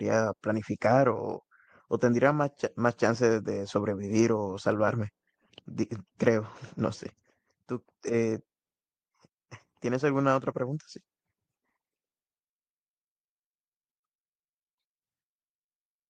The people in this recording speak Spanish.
podría planificar o, o tendría más, cha- más chances de sobrevivir o salvarme, di- creo, no sé. ¿Tú eh, tienes alguna otra pregunta? Sí.